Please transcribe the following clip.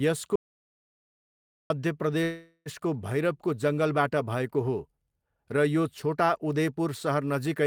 यसको मध्य प्रदेशको भैरवको जङ्गलबाट भएको हो र यो छोटा उदेपुर सहर नजिकै